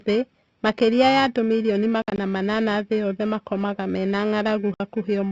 makĩria ya andũ mirioni magana manana thĩ yothe makomaga mena ng'aragu hakuhĩ o